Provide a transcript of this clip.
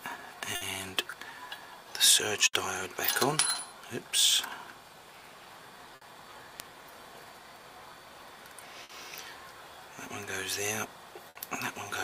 that. And the surge diode back on. Oops. goes there, and that one